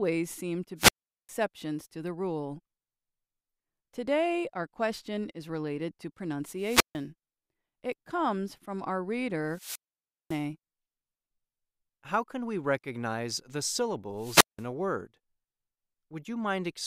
always seem to exceptions to the rule. Today, our question is related to pronunciation. It comes from our reader, How can we recognize the syllables a word? Would you mind